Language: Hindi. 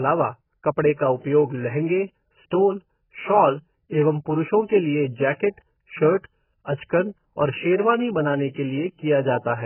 अलावा, कपड़े का उपयोग लहंगे, स्टोल, शॉल एवं पुरुषों के लिए जैकेट, शर्ट, अचकन और शेरवानी बनाने के लिए किया जाता है।